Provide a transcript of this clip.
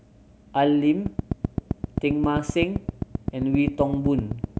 Al Lim Teng Mah Seng and Wee Toon Boon